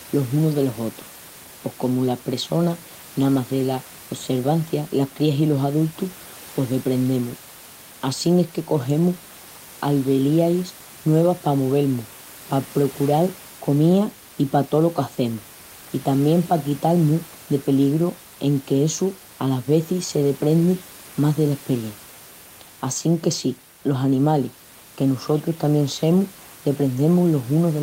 los unus delos otrus. Pos comu las pressonas, namás que dela osservancia las crías i los adultus pos deprendemus. Assín es que cogemus albeliais nuevas pa movel-mus pa precural comía i pa tolo que hazemus. I tamién pa quital-mus de peligrus enque essu alas vezis se deprendi más dela esperencia. Assinque sí, los animalis, que nusotrus tamién semus, deprendemus los unus delos